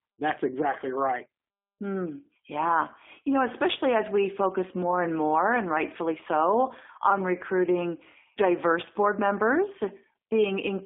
That's exactly right. Hmm. yeah. You know, especially as we focus more and more, and rightfully so, on recruiting diverse board members being